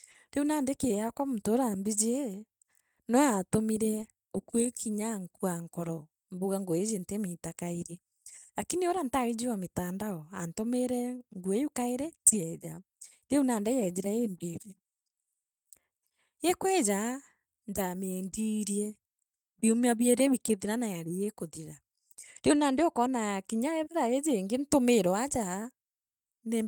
riu nandi kiakwa muntu uria mbijii nwee aatumire ukui kinya nkua nkoro mbugua ngugi iiji ntimiita kairi lakini uria ntaiji oo mitandao aantu mire nguu iu kairi chiejaa riu nandi yeejire ii mbiru Ikwiija, ndaamiendirie biumia biiri bikithira nieri ikuthira riu nandi ukwona kirya ethira iiji ingi ntumirwe aaja